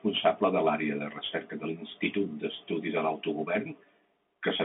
responsable de l'Àrea de Recerca de l'Institut d'Estudis de l'Autogovern, que